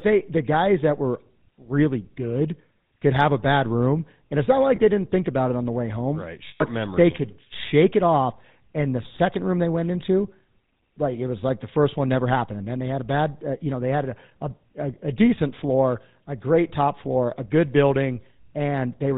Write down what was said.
they the guys that were really good could have a bad room. And it's not like they didn't think about it on the way home. Right. Short memory. They could shake it off. And the second room they went into, like it was like the first one never happened. And then they had a bad, uh, you know, they had a, a, a decent floor, a great top floor, a good building, and they were